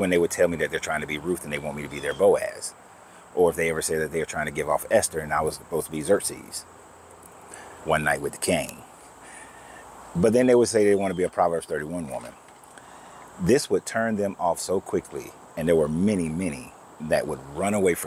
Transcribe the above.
when they would tell me that they're trying to be Ruth and they want me to be their Boaz. Or if they ever say that they're trying to give off Esther and I was supposed to be Xerxes one night with the king. But then they would say they want to be a Proverbs 31 woman. This would turn them off so quickly, and there were many, many that would run away from